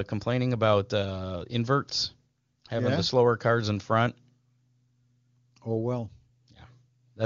complaining about uh, inverts having Yeah? the slower cars in front. Oh well. That's